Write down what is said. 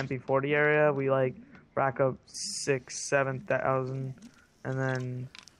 MP40 area, we like rack up six, seven thousand, and then